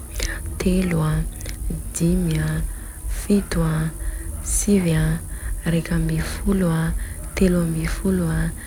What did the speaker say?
telo an, dimy an, fitonan, sivy an, reka ambiny folo an, telo ambiny folo an,